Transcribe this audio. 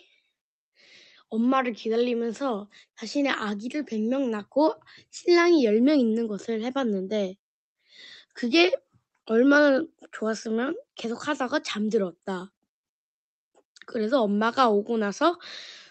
엄마를 기다리면서 자신의 아기를 100명 낳고 신랑이 10명 있는 것을 해봤는데 그게 얼마나 좋았으면 계속 하다가 잠들었다. 그래서 엄마가 오고 나서